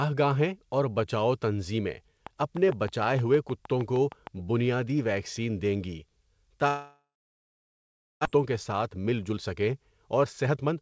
گاہیں اور بچاؤ تنظیمیں اپنے بچائے ہوئے کتوں کو 'بنیادی ویکسین' دیں گی کتوں کے ساتھ مل جل سکیں اور صحت مند